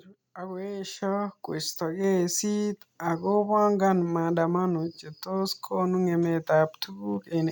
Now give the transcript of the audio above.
akoesho koisto kesit ako pangan maandamano chetos konu ngemet ap tukuk eng